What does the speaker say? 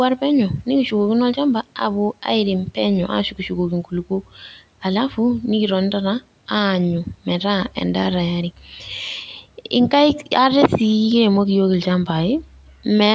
aguar penyo nekishukokino olchamba aawuo airem penyo ashukoki shukoki inkulukuok, halafu, nikitoni taata aanyu metaa endaa tayari inkaik ate sii kiremoki iyook ilchambai,